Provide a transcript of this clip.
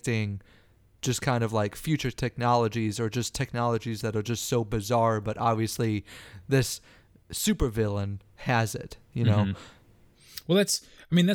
predicting just kind of like future technologies or just technologies that are just so bizarre, but obviously this supervillain has it, you know. Mm-hmm. Well, that's I mean that's